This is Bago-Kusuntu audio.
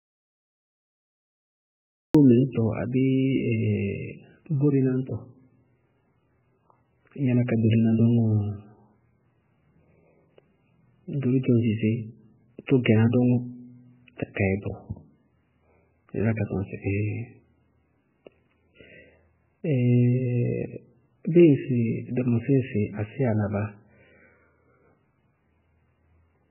tikpóomɛ ñtɔ abéé bóre ñtɔ, ɩí yála ka ɖoliná dɔŋɔɔ? Ɖolito ŋsɩ sé? Tʋ gɩná dɔŋɔ kayɛ bʋrʋ, dɩí yála ka tɔŋ sɩ ŋ! Bíɩ ŋsɩ dɩ mɔsí ŋsɩ asíy na vaáa,